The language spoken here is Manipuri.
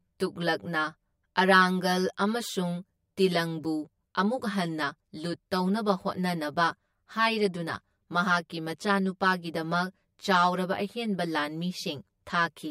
ꯇꯨꯘꯂꯛꯅ ꯑꯔꯥꯡꯒꯜ ꯑꯃꯁꯨꯡ ꯇꯤꯂꯪꯕꯨ ꯑꯃꯨꯛ ꯍꯟꯅ ꯂꯨꯠ ꯇꯧꯅꯕ ꯍꯣꯠꯅꯅꯕ ꯍꯥꯏꯔꯗꯨꯅ ꯃꯍꯥꯛꯀꯤ ꯃꯆꯥꯅꯨꯄꯥꯒꯤꯗꯃꯛ ꯆꯥꯎꯔꯕ ꯑꯍꯦꯟꯕ ꯂꯥꯟꯃꯤꯁꯤꯡ ꯊꯥꯈꯤ꯫